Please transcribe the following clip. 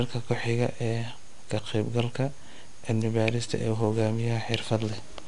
ku xiga ee ka qaybgalka: cilmi-baadhista uu hogaamiyo xirfadle.